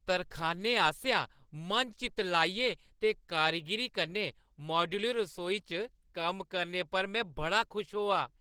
तरखानै आसेआ मन-चित लाइयै ते कारीगिरी कन्नै माड्‌यूलर रसोई च कम्म करने पर में बड़ा खुश होआ।